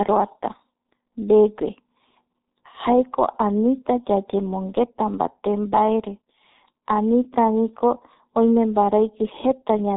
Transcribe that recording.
yaroata mbegue jaeko anita yayemongeta mbaete mbaere, anitaviko oime mbaraiki jeta